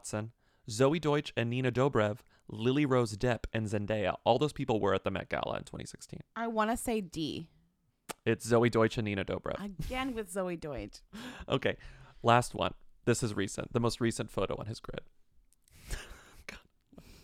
Watson, Zoe Deutch and Nina Dobrev, Lily Rose Depp and Zendaya. All those people were at the Met Gala in 2016. I want to say D. It's Zoe Deutch and Nina Dobrev. Again with Zoe Deutch. okay. Last one. This is recent. The most recent photo on his grid.